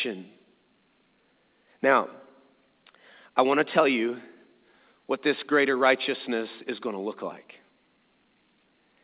Now, I want to tell you what this greater righteousness is going to look like.